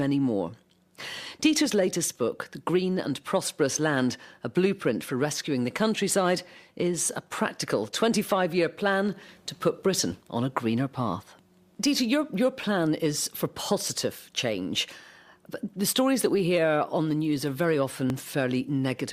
many more. Dieter's latest book, The Green and Prosperous Land A Blueprint for Rescuing the Countryside, is a practical 25 year plan to put Britain on a greener path. Dieter, your, your plan is for positive change. The stories that we hear on the news are very often fairly negative